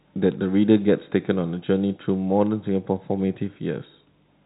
that the reader gets taken on a journey through modern Singapore formative years